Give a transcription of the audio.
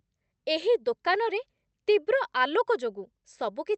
ଏହି ଦୋକାନରେ ତୀବ୍ର ଆଲୋକ ଯୋଗୁଁ ସବୁକିଛି